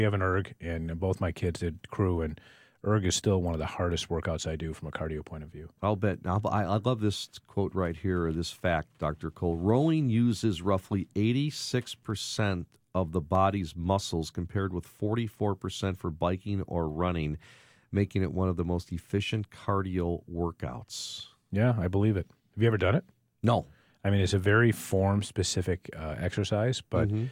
have an erg, and both my kids did crew, and – erg is still one of the hardest workouts I do from a cardio point of view. I'll bet. I'll, I, I love this quote right here, or this fact, Dr. Cole. Rowing uses roughly 86% of the body's muscles compared with 44% for biking or running, making it one of the most efficient cardio workouts. Yeah, I believe it. Have you ever done it? No. I mean, it's a very form specific uh, exercise, but mm-hmm.